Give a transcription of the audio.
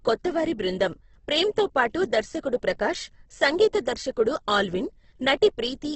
కొత్తవారి బృందం, ప్రేమ్తో పాటు దర్శకుడు ప్రకాష్, సంగీత దర్శకుడు ఆల్విన్, నటి ప్రీతి